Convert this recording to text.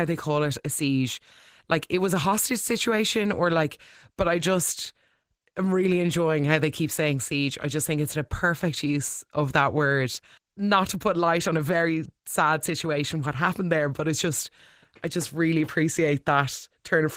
they call it a siege. Like it was a hostage situation, or like, but I just am really enjoying how they keep saying siege. I just think it's a perfect use of that word. Not to put light on a very sad situation, what happened there, but it's just, I just really appreciate that turn of